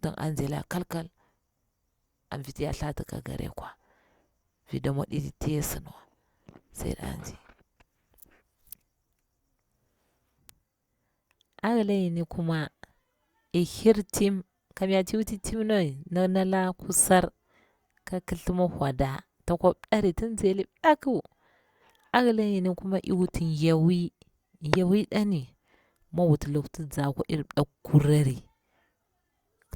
an zai laya kalkal an vitiya thatu ka gare kwa vi damo di ti ya sindiwa sai danzi ayila yini kuma iy hir mti, kam nya ti wuti mti ni ndonala kusar ka kithimir wada takwap ɗɗari ting nzailip ɗɗaku, a hila yini kuma iy wuti thlewi, mthlewir migwuti loktibza kwa irip ɗɗakkurari,